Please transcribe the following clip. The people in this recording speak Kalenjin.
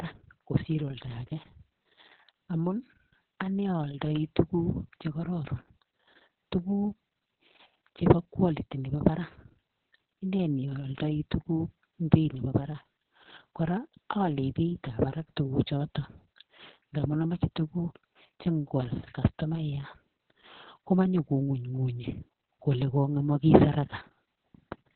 Barak kosir oldage amun aldae tuguk chekororon tuguk chebo kwaliti Nebo Barak akaldai tuguk Nebo Barak en Beit Nebo Barak kora aldai Beit ab Barak noton ngamun amache tuguk negwal kastomayat komache kongungunye Kole komakis haraka